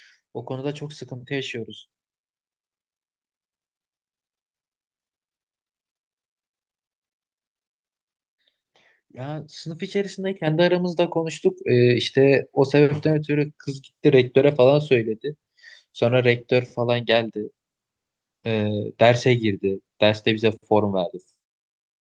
O konuda çok sıkıntı yaşıyoruz. Ya sınıf içerisinde kendi aramızda konuştuk. Ee, işte o sebepten ötürü kız gitti rektöre falan söyledi. Sonra rektör falan geldi. Ee, derse girdi. Derste bize form verdi.